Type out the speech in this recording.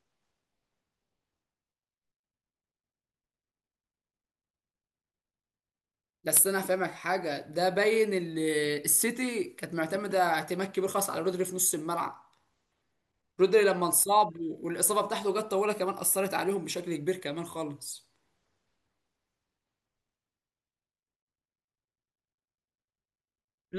بس انا هفهمك حاجه ده باين ال- السيتي كانت معتمده اعتماد كبير خاص على رودري في نص الملعب رودري لما انصاب والاصابه بتاعته جت طويله كمان اثرت عليهم بشكل كبير كمان خالص